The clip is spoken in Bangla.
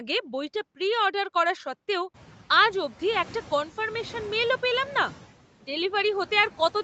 আগে বইটা প্রি অর্ডার করা সত্ত্বেও আজ অবধি একটা কনফার্মেশন মেল ও পেলাম না। ডেলিভারি হতে কত